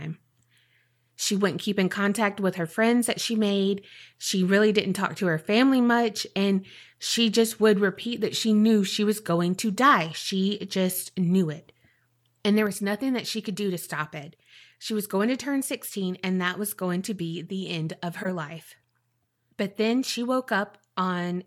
She wouldn't keep in contact with her friends that she made. She really didn't talk to her family much. And she just would repeat that she knew she was going to die. She just knew it. And there was nothing that she could do to stop it. She was going to turn 16, and that was going to be the end of her life. But then she woke up on